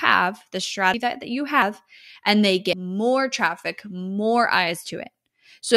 have, the strategy that, that you have, and they get more traffic, more eyes to it. So